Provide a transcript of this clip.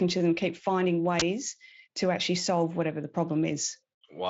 to them, keep finding ways to actually solve whatever the problem is.